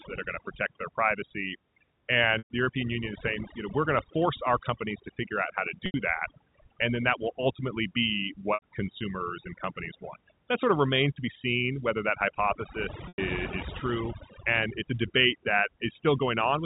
that are going to protect their privacy. And the European Union is saying, you know, we're going to force our companies to figure out how to do that. And then that will ultimately be what consumers and companies want. That sort of remains to be seen whether that hypothesis is, is true. And it's a debate that is still going on